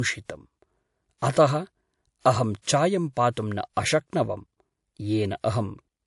दूषितं, अतः अहं चायं पातुं न अशक्नवम्, येन अहं